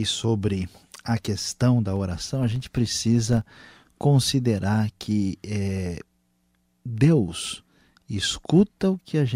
sobre a questão da oração, a gente precisa considerar que é, Deus escuta o que a